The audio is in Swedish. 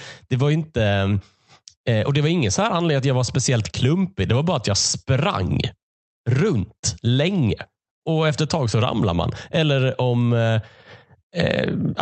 det var inte, eh, och det var ingen så här anledning att jag var speciellt klumpig. Det var bara att jag sprang runt länge och efter ett tag så ramlar man. Eller om eh, eh